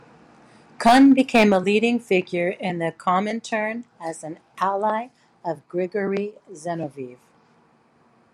Kun became a leading figure in the Comintern as an ally of Grigory Zinoviev.